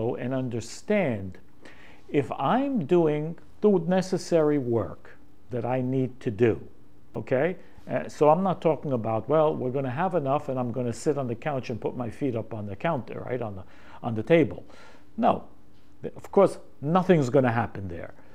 and understand if I'm doing the necessary work that I need to do, okay? Uh, so I'm not talking about, well, we're going to have enough and I'm going to sit on the couch and put my feet up on the counter, right, on the, on the table. No, of course, nothing's going to happen there.